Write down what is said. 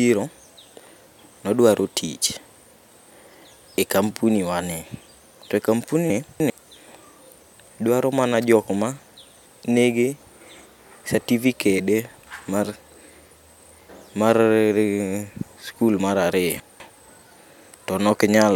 nodwaro tich e kampuni wa ni, to kampuni ni dwaro mana jok ma nigi satifikede mar skul mar ariyo to nok